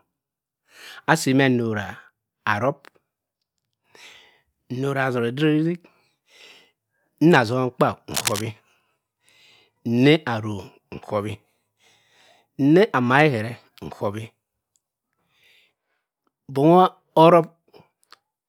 asymh arop nnorah azoazuwozuri nne azumkpa nkop nney arroy nkowy nney amieyere ancowe bong orop